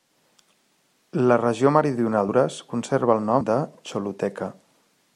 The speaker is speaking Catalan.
La regió meridional d'Hondures conserva el nom de Choluteca.